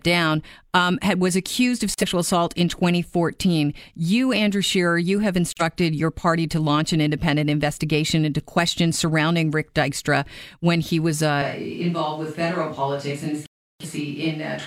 down, um, had, was accused of sexual assault in 2014. You, Andrew Shearer, you have instructed your party to launch an independent investigation into questions surrounding Rick Dykstra when he was uh, involved with federal politics in his candidacy in uh,